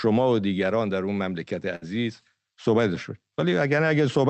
شما و دیگران در اون مملکت عزیز صحبت شد ولی اگر اگر صحبت